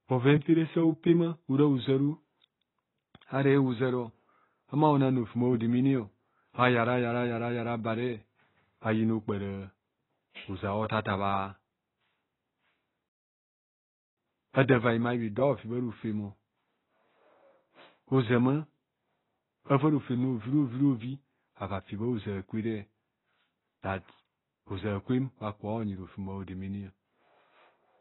. Bhoven fere sa opema ora hozaroare hozaro ahumor ana rofem a'odemene ayar ayar ayar abare ayina okpara hoza hota ta bha ada va bhimai bhidu aofi bha rofemo ozama ava rofem rovi rovi rovi rovi ava fibha hoza kwere dat oza kwen maka onyi rofem odemene